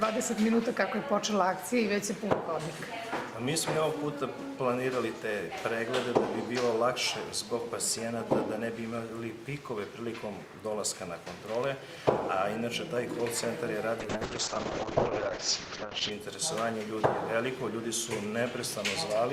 20 minuta kako je počela akcija i već se pun hodnik? Mi smo ovog puta planirali te preglede da bi bilo lakše zbog pacijenata da ne bi imali pikove prilikom dolaska na kontrole, a inače taj call centar je radio neprestano od prve akcije. Znači, interesovanje ljudi je veliko, ljudi su neprestano zvali,